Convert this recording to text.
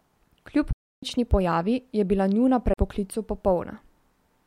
Kljub komični pojavi, je bila njuna poklicu popolna.